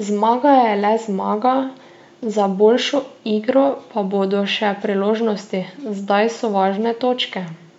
Zmaga je le zmaga, za boljšo igro pa bodo še priložnosti, zdaj so važne točke.